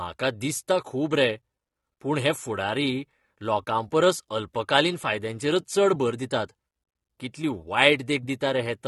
म्हाका दिसता खूब रे, पूण हे फुडारी लोकांपरस अल्पकालीन फायद्यांचेरच चड भर दितात. कितली वायट देख दिता रे हे